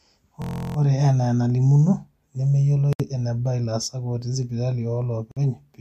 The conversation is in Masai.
ore enaa enalimuno nemeyioloi eneba ilaasak ootii sipitalini ooloopeny